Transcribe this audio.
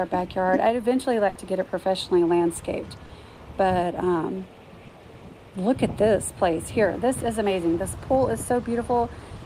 our backyard. I'd eventually like to get it professionally landscaped, but. Um, look at this place here. This is amazing. This pool is so beautiful